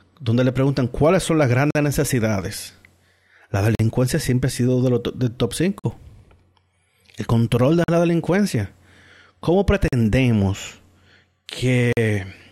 donde le preguntan cuáles son las grandes necesidades, la delincuencia siempre ha sido de los top 5. El control de la delincuencia. ¿Cómo pretendemos que